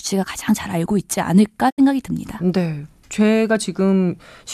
주치가 의 가장 잘 알고 있지 않을까 생각이 듭니다. 네. 제가 지금 신